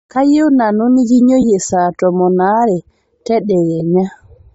kayieunoyu nikinyioyie saa tomon aare tedekenya